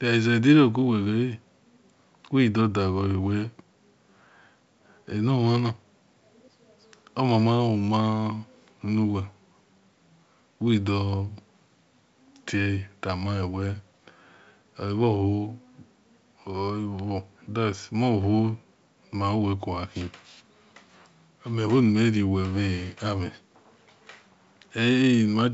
wil dor dor ghoule ghe eno mhana oma-ma huma nuwel wil dor tuele tamae wel mohol ma-bhu wel ko gha khian mel hol ni nel riuwe bha mhen e̠̠ e nima